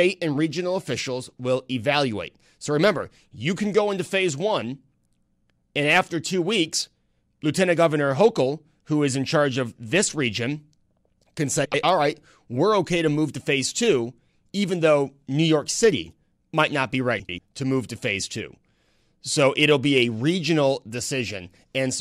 and regional officials will evaluate. So remember, you can go into phase one, and after two weeks, Lieutenant Governor Hochul who is in charge of this region, can say, all right, we're okay to move to phase two, even though New York City might not be ready to move to phase two. So it'll be a regional decision. And